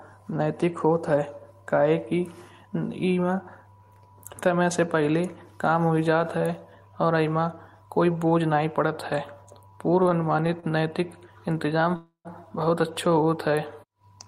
नैतिक होत है कहे कि इमा समय से पहिले काम हुई जात है। और इमा कोई बोझ नाहीं पड़त है पूर्व अनुमानित नैतिक इन्तेजाम बहुत अच्छे होते हैं।